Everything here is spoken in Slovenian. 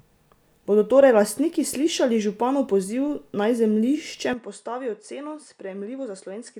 Bodo torej lastniki slišali županov poziv, naj zemljiščem postavijo ceno, sprejemljivo za slovenski